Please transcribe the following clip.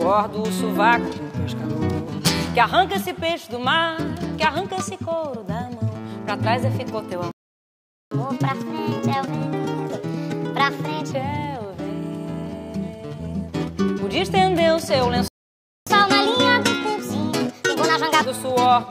suor do sovaco do pescador, que arranca esse peixe do mar, que arranca esse couro da mão. Pra trás é ficou teu amor, pra frente é o vento, pra frente é distendeu seu lençol na linha do tempozinho. Pingou na jangada o suor